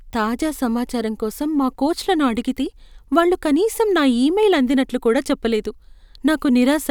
తాజా సమాచారం కోసం మా కోచ్లను అడిగితే వాళ్ళు కనీసం నా ఈమెయిల్ అందినట్లు కూడా చెప్పలేదు, నాకు నిరాశగా